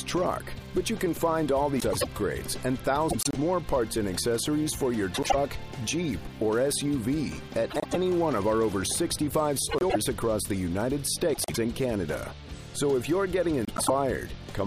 truck. But you can find all these upgrades and thousands more parts and accessories for your truck, Jeep, or SUV at any one of our over 65 stores across the United States and Canada. So if you're getting inspired, come